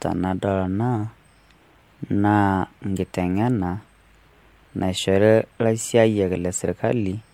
tenadol ena naa engitenge'ena naishori ilaiteng'enak lesirkali